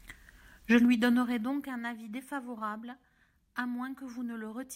Je lui donnerai donc un avis défavorable, à moins que vous ne le